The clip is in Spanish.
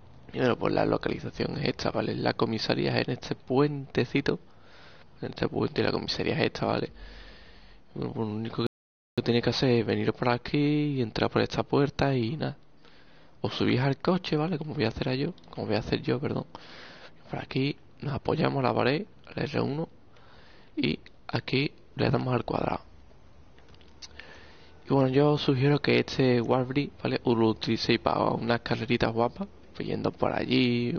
Y bueno, pues la localización es esta, ¿vale? La comisaría es en este puentecito en este puente y la comisaría es esta, ¿vale? lo único que tiene que hacer es venir por aquí y entrar por esta puerta y nada. o subir al coche, ¿vale? Como voy a hacer yo, como voy a hacer yo, perdón. Por aquí nos apoyamos la pared, al R1, y aquí le damos al cuadrado. Y bueno, yo sugiero que este Warbury, ¿vale? lo utilicéis para unas carreritas guapas, pues yendo por allí,